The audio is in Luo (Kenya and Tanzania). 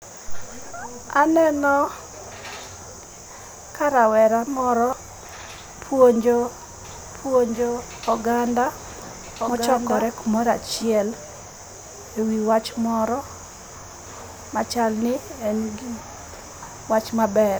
Aneno ka rawera moro puonjo oganda mochokore kumoro achiel ewi wach moro machalni en wach maber.